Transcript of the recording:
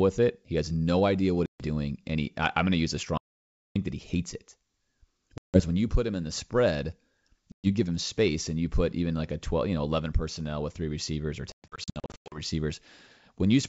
with it. He has no idea what doing. And he, I, I'm going to use a strong think that he hates it. Whereas when you put him in the spread, you give him space and you put even like a 12 you know 11 personnel with three receivers or 10 personnel with four receivers when you